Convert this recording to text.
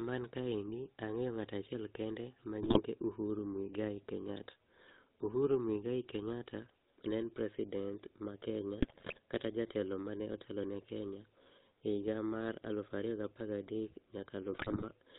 mankaeni, ang'eyo ng'at achiel kende ma nyinge en Uhuru Mwigai Kenyatta. Uhuru Mwigai Kenyatta neen president ma Kenya, kata jatelo manotelo ne Kenya e higa mar aluf ario gapagadek nyaka aluf ama